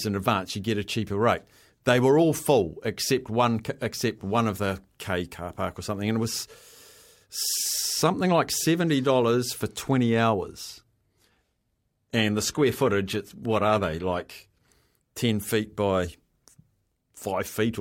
in advance, you get a cheaper rate. They were all full except one except one of the K car park or something, and it was something like seventy dollars for twenty hours. And the square footage, it's, what are they like? Ten feet by five feet